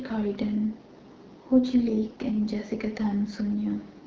Corridon Ho Chee Lick and Jessica Tan Soon Neo